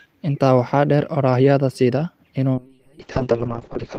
Intaa waxaa dheer, odhaahyada sida "inuu nin yahay", hadda lama aqbali